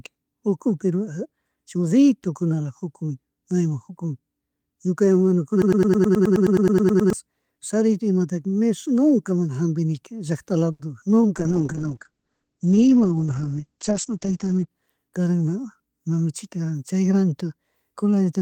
uku pero chullitukunala fukun kaymun fukun ñuka iamka sarita imataka nishuk nunka mana jambinika llakta ladupika nunk nunka, nimawan mana jambikuni, chashantayta amito karanlama chay granitukuna coladita